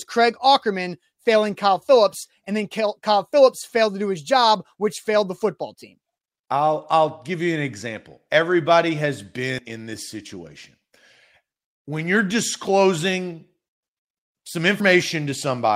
Craig Aukerman failing Kyle Phillips, and then Kyle Phillips failed to do his job, which failed the football team. I'll I'll give you an example. Everybody has been in this situation. When you're disclosing some information to somebody,